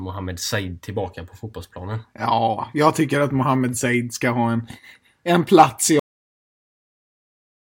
Mohammed Said tillbaka på fotbollsplanen. Ja, jag tycker att Mohammed Said ska ha en en plats i framöver.